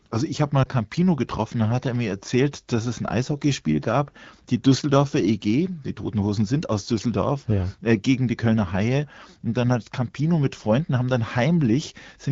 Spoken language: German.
Also ich habe mal Campino getroffen, dann hat er mir erzählt, dass es ein Eishockeyspiel gab, die Düsseldorfer EG, die Totenhosen sind aus Düsseldorf, ja. äh, gegen die Kölner Haie. Und dann hat Campino mit Freunden, haben dann heimlich, sind